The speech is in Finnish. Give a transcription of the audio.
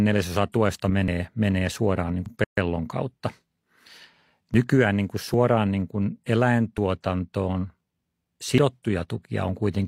neljäsosaa tuesta menee, menee suoraan niin kuin pellon kautta. Nykyään niin kuin suoraan niin kuin eläintuotantoon sidottuja tukia on kuitenkin